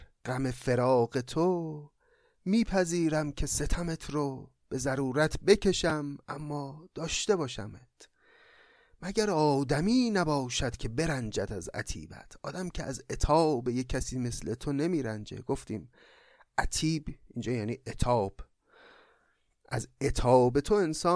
غم فراق تو میپذیرم که ستمت رو به ضرورت بکشم اما داشته باشمت مگر آدمی نباشد که برنجد از عتیبت آدم که از اتاب یک کسی مثل تو نمیرنجه گفتیم عتیب اینجا یعنی اتاب از اتاب تو انسان